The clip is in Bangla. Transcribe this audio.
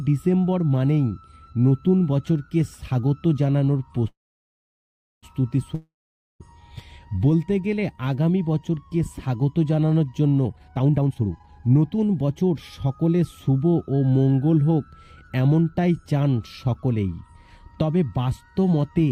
ডিসেম্বর মানেই নতুন বছরকে স্বাগত জানানোর প্রস্তুতি শুরু বলতে গেলে আগামী বছরকে স্বাগত জানানোর জন্য কাউন্টডাউন শুরু নতুন বছর সকলে শুভ ও মঙ্গল হোক এমনটাই চান সকলেই তবে বাস্তব মতে